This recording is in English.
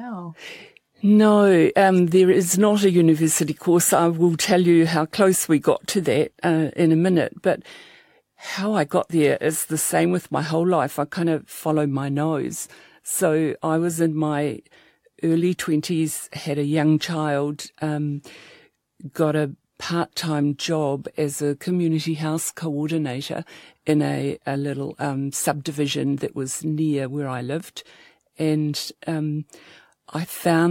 now? No, um, there is not a university course. I will tell you how close we got to that uh, in a minute, but how I got there is the same with my whole life. I kind of follow my nose. So I was in my early 20s, had a young child, um, got a part time job as a community house coordinator in a, a little um, subdivision that was near where I lived. And um, I found